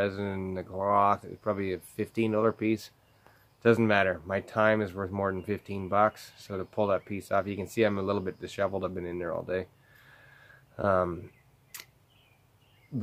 resin and the cloth. It's probably a $15 piece. Doesn't matter. My time is worth more than 15 bucks. So to pull that piece off, you can see I'm a little bit disheveled. I've been in there all day. Um,